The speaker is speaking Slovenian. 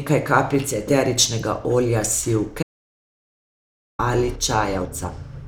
nekaj kapljic eteričnega olja sivke, ali čajevca.